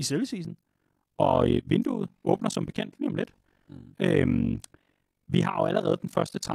i sælgesisen. Og øh, vinduet åbner som bekendt lige om lidt. Mm. Øhm, vi har jo allerede den første